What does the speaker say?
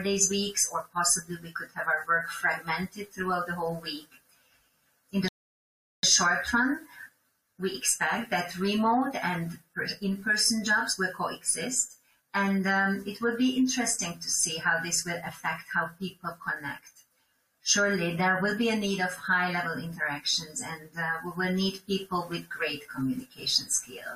days weeks, or possibly we could have our work fragmented throughout the whole week. In the short run, we expect that remote and in person jobs will coexist, and um, it will be interesting to see how this will affect how people connect surely there will be a need of high level interactions and uh, we will need people with great communication skills.